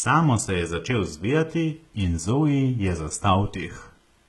Samo se je začel zvijati in Zoji je zastal dih.